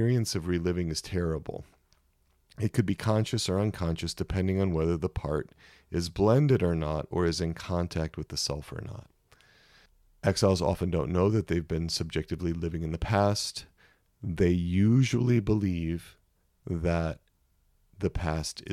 of reliving is terrible. It could be conscious or unconscious, depending on whether the part is blended or not, or is in contact with the self or not. Exiles often don't know that they've been subjectively living in the past. They usually believe that the past